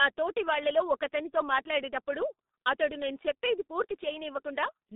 నా తోటివాళ్ళలో ఒకతనితో మాట్లాడేటప్పుడు అతడు నేను చెప్పేది పూర్తి చెయ్యనివ్వకుండా,